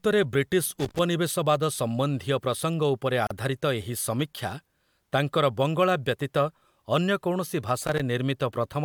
British ଉପନିବେଶବାଦ ସମ୍ବନ୍ଧୀୟ ପ୍ରସଙ୍ଗ ଉପରେ ଆଧାରିତ ଏହି ସମୀକ୍ଷା, ତାଙ୍କର ବଙ୍ଗଳା ବ୍ୟତୀତ ଅନ୍ୟ କୌଣସି ଭାଷାରେ ନିର୍ମିତ ପ୍ରଥମ